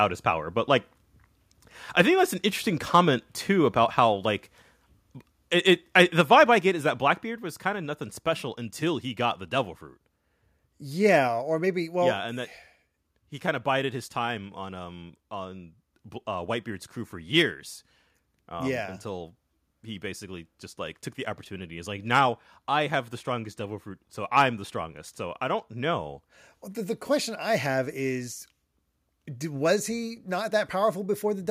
his power but like i think that's an interesting comment too about how like it, it I, the vibe I get is that Blackbeard was kind of nothing special until he got the devil fruit. Yeah, or maybe well, yeah, and that he kind of bided his time on um on uh, Whitebeard's crew for years. Um, yeah, until he basically just like took the opportunity. Is like now I have the strongest devil fruit, so I'm the strongest. So I don't know. Well, the, the question I have is was he not that powerful before the